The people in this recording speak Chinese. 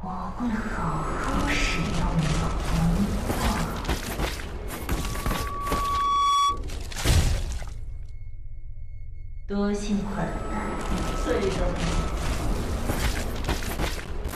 我会好好使用魔法。多谢款待，醉的。